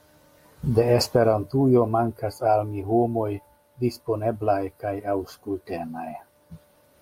De Esperantujo, mankas al mi homoj disponeblaj kaj aŭskultemaj.